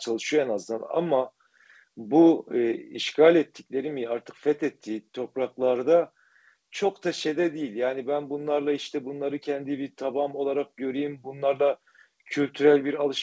çalışıyor en azından ama bu e, işgal ettikleri mi artık fethettiği topraklarda çok da şeyde değil. Yani ben bunlarla işte bunları kendi bir tabağım olarak göreyim, bunlarla kültürel bir